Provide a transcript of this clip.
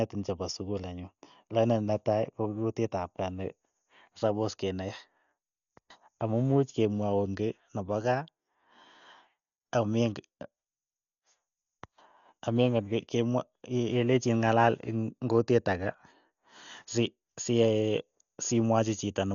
chepo sukul anyun, lakini ne tai ko kuit ap kaa ne sapos ke nae, amu much kemwaun kiy nepo kaa ameng'en, ameng'en kei kemwa ke- kelechin ng'alal ing' kutiit ake si- siyae simwachi chito